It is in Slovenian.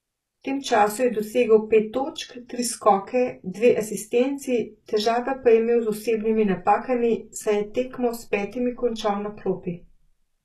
V tem času je dosegel pet točk, tri skoke, dve asistenci, težave pa je imel z osebnimi napakami, saj je tekmo s petimi končal na klopi.